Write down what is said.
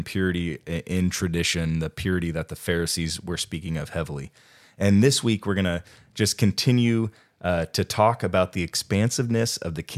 purity in tradition, the purity that the Pharisees were speaking of heavily. And this week, we're going to just continue uh, to talk about the expansiveness of the